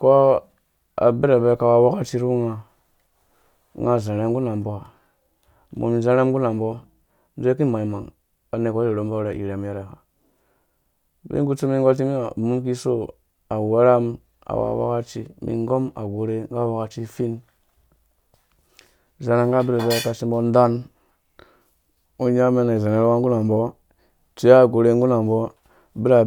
Ukoo abirabe aka awu awakaciru unga, nga azarha nggu rambɔ, umum izarhanggu nambo indzowuku imang-mang anergwar ai rherhumbɔ irhi irhen iyere ha ubinkutsu umum iki inggɔr timĩ hã umum iki iso, awergwarhamum, awa awakoci umum inngɔm agwerhe nggu awakaci ifiĩn izãrhã nggu abirabɛ kasi iwembo udan ungo unya mɛn inã izarhã urhunga nggu rambɔ itsui agwerhe nggu nambɔ abirabe